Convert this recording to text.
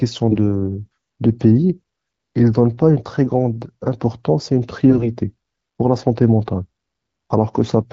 questions de, de pays, ils ne donnent pas une très grande importance et une priorité pour la santé mentale. Alors que ça peut